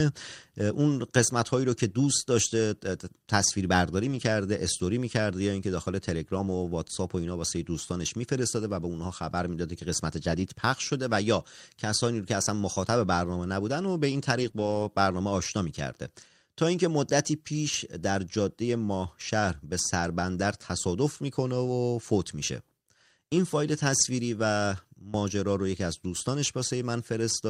اون قسمت هایی رو که دوست داشته تصویر برداری میکرده استوری میکرده یا اینکه داخل تلگرام و واتساپ و اینا واسه دوستانش میفرستاده و به اونها خبر میداده که قسمت جدید پخش شده و یا کسانی رو که اصلا مخاطب برنامه نبودن و به این طریق با برنامه آشنا میکرده تا اینکه مدتی پیش در جاده ماهشهر به سربندر تصادف میکنه و فوت میشه این فایل تصویری و ماجرا رو یکی از دوستانش باسه من فرستاده